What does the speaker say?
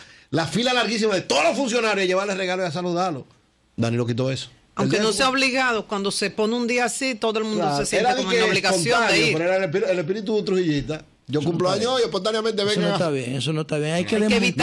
la fila larguísima de todos los funcionarios a llevarles regalos y a saludarlo. Danilo lo quitó eso. Aunque no sea obligado, cuando se pone un día así, todo el mundo se siente como en obligación de ir. el, el espíritu trujillista. Yo cumplo años y espontáneamente venga. Eso no está bien, eso no está bien. Hay que, evitar